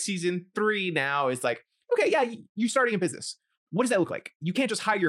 season three now is like, okay, yeah, you, you starting a business. What does that look like? you can't just hire your